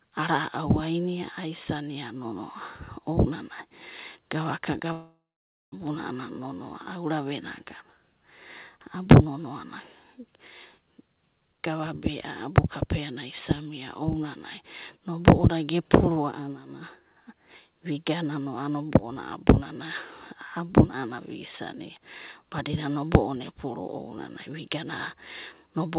ana'au ainia aisania nonoa ounanai, gavaka, gavaka abuna nonoa auna venia abu nonoa'na gavabe kapeana isa mia ounanai, nobo'oda ge puru va a'anana vi gana no a'a nobo'oda abunana, a'a abuna vi isania badinana nobo'o na epuruva ounanai vi gana a'a